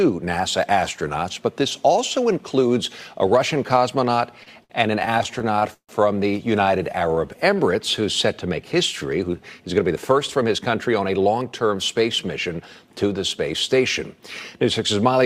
NASA astronauts, but this also includes a Russian cosmonaut and an astronaut from the United Arab Emirates who's set to make history, who is going to be the first from his country on a long term space mission to the space station. News 6's Molly